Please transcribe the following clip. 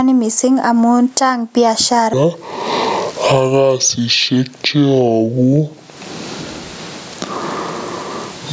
amun chang biashara ak kasishek cheobu